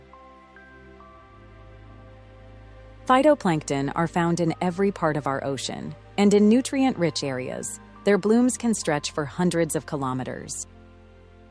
Phytoplankton are found in every part of our ocean, and in nutrient-rich areas, their blooms can stretch for hundreds of kilometers.